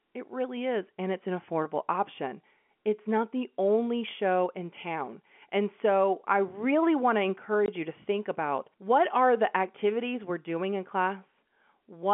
it really is, and it's an affordable option. It's not the only show in town. And so I really want to encourage you to think about what are the activities we're doing in class? What